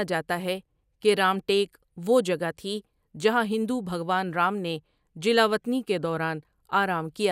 جاتا ہے کہ رام ٹیک وہ جگہ تھی جہاں ہندو بھگوان رام نے جلاوطنی کے دوران آرام کیا